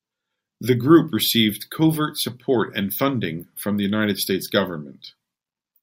The group received covert support and funding from the United States government.